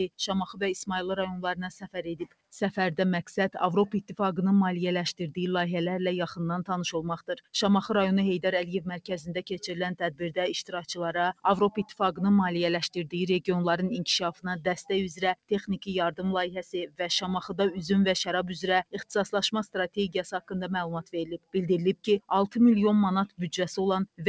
Şamaxı və İsmayıllı rayonlarına səfər edib. Səfərdə məqsəd Avropa İttifaqının maliyyələşdirdiyi layihələrlə yaxından tanış olmaqdır. Şamaxı rayonu Heydər Əliyev mərkəzində keçirilən tədbirdə iştirakçılara Avropa İttifaqının maliyyələşdirdiyi regionların inkişafına dəstək üzrə texniki yardım layihəsi və Şamaxıda üzüm və şərab üzrə ixtisaslaşma strategiyası haqqında məlumat verilib. Bildirilib ki, 6 milyon manat büdcəsi olan